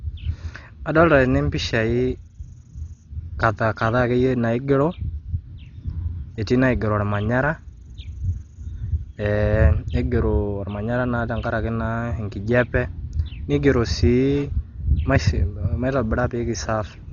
Adolita tene mpishaii kata ake iye naigero, etii naigero irmanyara, neigero ilmanyara naake iye tengaraki inkijepe, neigero sii ilmasin maitobirra peekisaf